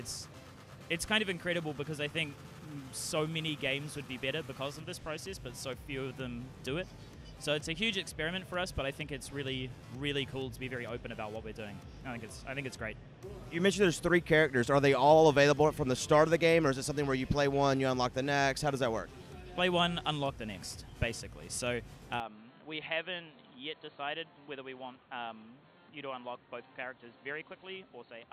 It's it's kind of incredible because I think so many games would be better because of this process, but so few of them do it. So it's a huge experiment for us, but I think it's really, really cool to be very open about what we're doing. I think it's, I think it's great. You mentioned there's three characters. Are they all available from the start of the game, or is it something where you play one, you unlock the next? How does that work? play one, unlock the next, basically. So um, we haven't yet decided whether we want um, you to unlock both characters very quickly or say